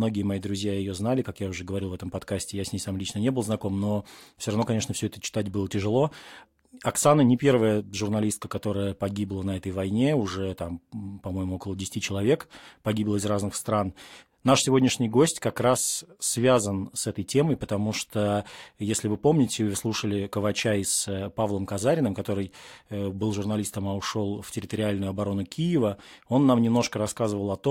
мои друзья ее знали, как я уже говорил в этом подкасте, я с ней сам лично не был знаком, но все равно, конечно, все это читать было тяжело. Оксана не первая журналистка, которая погибла на этой войне, уже там, по-моему, около 10 человек погибло из разных стран. Наш сегодняшний гость как раз связан с этой темой, потому что, если вы помните, вы слушали Ковача и с э, Павлом Казариным, который э, был журналистом, а ушел в территориальную оборону Киева, он нам немножко рассказывал о том,